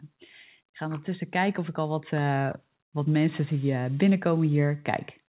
Ik ga ondertussen kijken of ik al wat, eh, wat mensen zie eh, binnenkomen hier. Kijk.